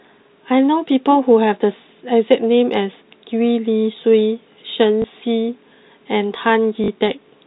I know people who have the exact name as Gwee Li Sui Shen Xi and Tan Chee Teck